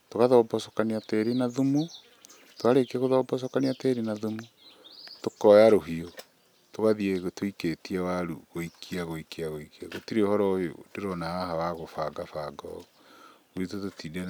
tũgathombocokania tĩri na thumu, twarĩkia gũthombocokania tĩri na thumu, tũkoya rũhiũ tũgathiĩ tũikĩtie waru gũikia gũikia gũikia. Gũtirĩ ũhoro ũyũ ndĩrona haha wa gũbanga banga ũũ. Ithuĩ tũtitindanagĩrĩra